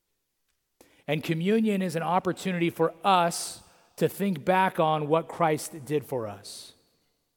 And communion is an opportunity for us to think back on what Christ did for us,